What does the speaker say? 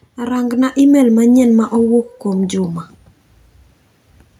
Rang'na imel manyien ma owuok kuom Juma.